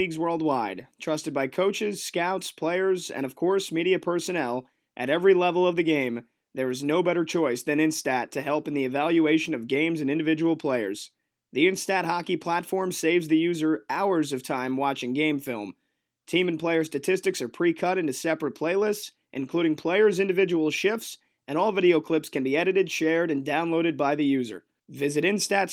leagues worldwide, trusted by coaches, scouts, players, and of course, media personnel at every level of the game. There is no better choice than Instat to help in the evaluation of games and individual players. The Instat Hockey platform saves the user hours of time watching game film Team and player statistics are pre cut into separate playlists, including players' individual shifts, and all video clips can be edited, shared, and downloaded by the user. Visit